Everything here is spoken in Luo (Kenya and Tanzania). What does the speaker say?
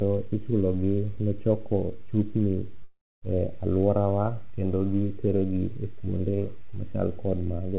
ichulogi ne choko chupni e alworawa kendo giterogi e kwonde machal kod mago.